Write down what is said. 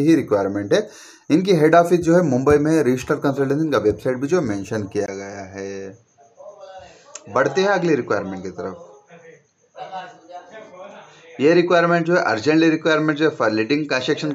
की ही रिक्वायरमेंट है इनकी हेड ऑफिस जो है मुंबई में रजिस्टर्ड कंसल्टेंसी का वेबसाइट भी जो मेंशन किया गया है बढ़ते हैं अगली रिक्वायरमेंट की तरफ ये रिक्वायरमेंट जो है अर्जेंटली रिक्वायरमेंट जो है फॉर लीडिंग कंस्ट्रक्शन